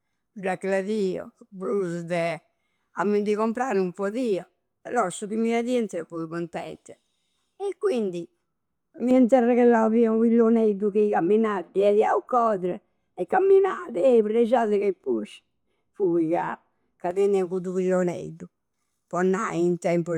da gradiu, prusu de a mindi comprai no podia, però su chi mi adianta fui cuntenta. E quindi, m'ianata arregallau fia u pilloneddu chi camminada, di adiau codra e camminada. Eh! Presciada che pusci, Fudi chi teneu cuddu pilloneddu. Po nai, in